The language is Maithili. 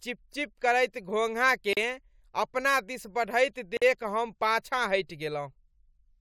चिपचिप करैत घोंघाकेँ अपना दिस बढ़ैत देखि हम पाछाँ हटि गेलहुँ।